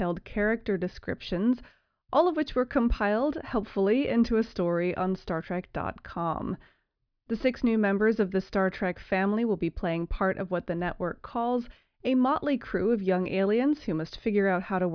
character descriptions, all of which were compiled, helpfully, into a story on StarTrek.com. The six new members of the Star Trek family will be playing part of what the network calls a motley crew of young aliens who must figure out how to